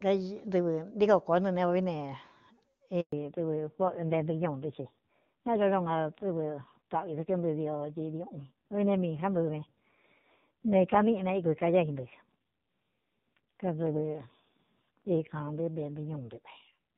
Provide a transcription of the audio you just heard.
ɨdɨvɨ ntíko kóó nɨ ne va vi ne dɨvɨ vóꞌꞌɨntee ntɨ ñuu ntɨ́ ce ñáꞌachódo nga dɨvɨ taꞌvi dɨkɨ́ntɨ dio tɨꞌ diuꞌun va vi ne miī jántɨɨve ne ika níꞌine ikvi kayá i dɨ kadɨvɨ i kān ntɨ́ ntee ntɨ ñuu ntɨ ve